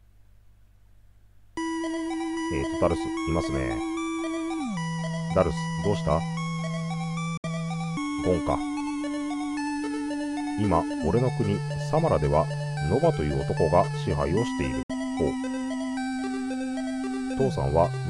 えーと、ダルス、いますね。ダルス、どうしたゴンか。今、俺の国、サマラでは、ノバという男が支配をしている。ほう。父さんは